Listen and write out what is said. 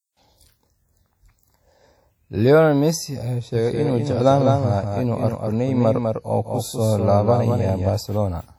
Lionel Messi ayaa sheegay inuu jeclaan lahaa inuu arko Neymar oo ku soo laabanaya Barcelona